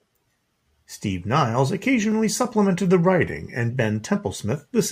Steve Niles occasionally supplemented the writing and Ben Templesmith the